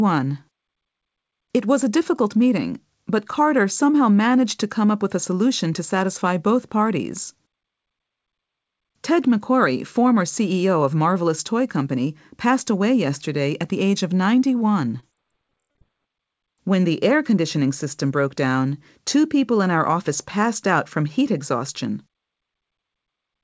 21. It was a difficult meeting, but Carter somehow managed to come up with a solution to satisfy both parties. Ted McQuarrie, former CEO of Marvelous Toy Company, passed away yesterday at the age of 91. When the air conditioning system broke down, two people in our office passed out from heat exhaustion.